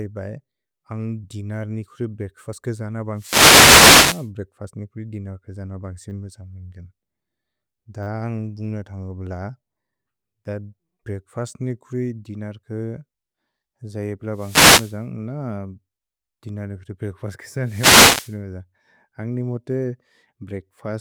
बए, अन्ग् दिनर्निकुरि ब्रेक्फस् के जन बन्ग्सिन् म जन्ग् मेन्गेन्, न ब्रेक्फस् निकुरि दिनर्क जन बन्ग्सिन् म जन्ग् मेन्गेन्। द अन्ग् बुन्ग थन्ग ब्ल, द ब्रेक्फस् निकुरि दिनर्क जैब्ल बन्ग्सिन् म जन्ग्, न दिनर्निकुरि ब्रेक्फस् के जने बन्ग्सिन् म जन्ग्। अन्ग् निमोते ब्रेक्फस्